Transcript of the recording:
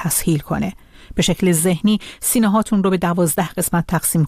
تسهیل کنه به شکل ذهنی سینه هاتون رو به دوازده قسمت تقسیم